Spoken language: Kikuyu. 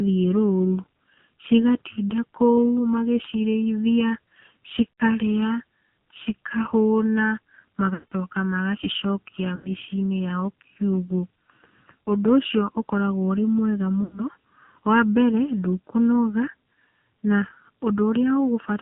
rũru, cigatinda kũu magĩcirĩthia, cikarĩa, cikahũna, magacoka magacicokia mĩciĩ-inĩ yao kiugũ. Ũndũ ũcio ũkoragwo wĩ mwega mũno, wa mbere, ndũkũnoga na ũndũ ũrĩa ũgũbatara